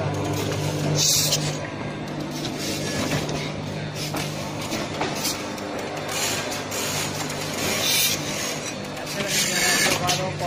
Thank you.